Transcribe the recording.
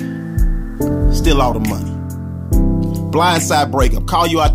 Still all the money. Blindside breakup. Call you out